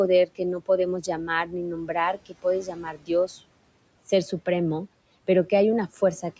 poder que no podemos llamar ni nombrar, que puedes llamar Dios, Ser Supremo, pero que hay una fuerza que